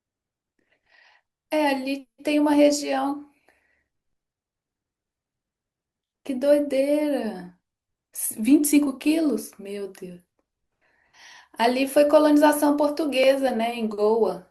É, ali tem uma região. Que doideira! S- vinte e cinco quilos? Meu Deus. Ali foi colonização portuguesa, né? Em Goa.